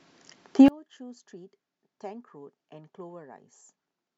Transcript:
Tew Chew Street Tank Road and Clover Rise